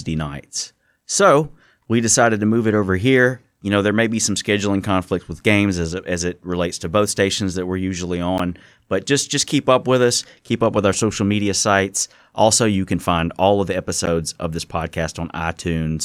nights. So we decided to move it over here. You know, there may be some scheduling conflict with games as it, as it relates to both stations that we're usually on, but just just keep up with us, keep up with our social media sites. Also, you can find all of the episodes of this podcast on iTunes,